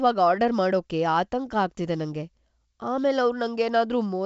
order ಮಾಡೋಕೆ ಆತಂಕ ಆಗ್ತಿದೆ ನಂಗೆ, ಆಮೇಲ್ ಅವ್ರ್ ನಂಗೇನಾದ್ರೂ